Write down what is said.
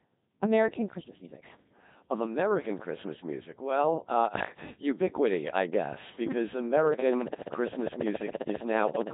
American Christmas music? Of American Christmas music? Well, uh, ubiquity, I guess, because American Christmas music is now a